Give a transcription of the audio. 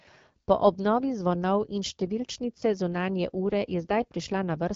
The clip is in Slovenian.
Po obnovi zvonov in številčnice zunanje ure je zdaj prišla na